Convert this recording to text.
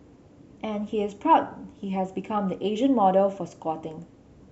and he is proud he has become the Asian model for squatting